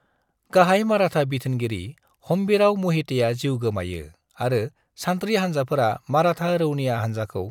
गाहाय माराठा बिथोनगिरि हम्बीराव म'हितेआ जिउ गोमायो आरो सान्थ्रि हान्जाफोरा माराठा रौनिया हान्जाखौ